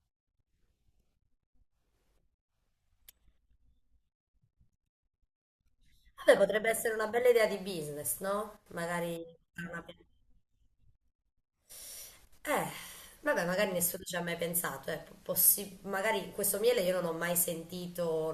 Vabbè, potrebbe essere una bella idea di business, no? Magari fare una piattaforma. Eh, vabbè, magari nessuno ci ha mai pensato, eh. P- possi- magari questo miele io non ho mai sentito,